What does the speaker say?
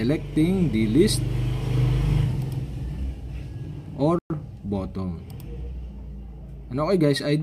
selecting the list or bottom and okay guys I